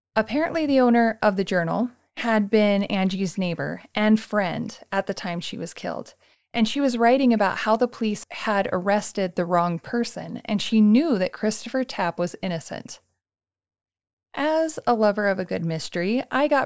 Apparently, the owner of the journal, had been Angie's neighbor and friend at the time she was killed. And she was writing about how the police had arrested the wrong person, and she knew that Christopher Tapp was innocent. As a lover of a good mystery, I got